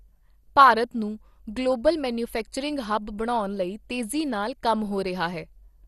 ਭਾਰਤ ਨੂੰ global manufacturing hub ਬਣਾਉਣ ਲਈ ਤੇਜੀ ਨਾਲ ਕੰਮ ਹੋ ਰਿਹਾ ਹੈ।